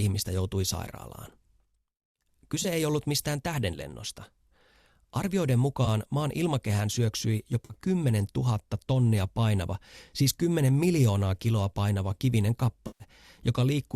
ihmistä joutui sairaalaan. Kyse ei ollut mistään tähdenlennosta. Arvioiden mukaan maan ilmakehään syöksyi jopa 10 000 tonnia painava, siis 10 miljoonaa kiloa painava kivinen kappale, joka liikkui